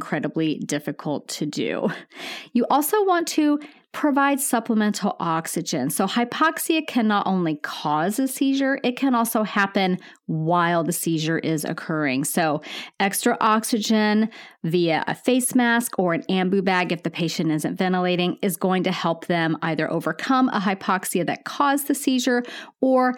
incredibly difficult to do. You also want to provide supplemental oxygen. So, hypoxia can not only cause a seizure, it can also happen while the seizure is occurring. So, extra oxygen via a face mask or an ambu bag, if the patient isn't ventilating, is going to help them either overcome a hypoxia that caused the seizure or